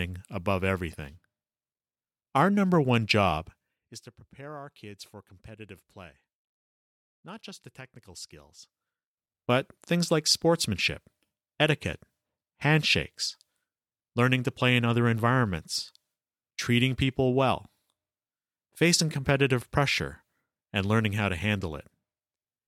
above everything. Our number one job is to prepare our kids for competitive play, not just the technical skills, but things like sportsmanship, etiquette, handshakes, learning to play in other environments, treating people well, facing competitive pressure, and learning how to handle it.